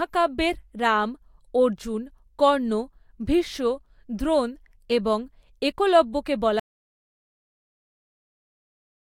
মহাকাব্যের রাম, অর্জুন, কর্ণ, ভীষ্ম, দ্রোণ এবং একলব্যকে বলা